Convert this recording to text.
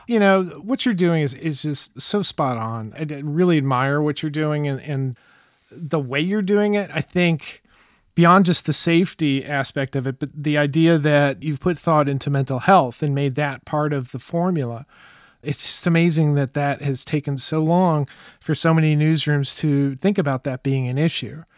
You know, what you're doing is, is just so spot on. I really admire what you're doing and, and the way you're doing it, I think beyond just the safety aspect of it, but the idea that you've put thought into mental health and made that part of the formula. It's just amazing that that has taken so long for so many newsrooms to think about that being an issue.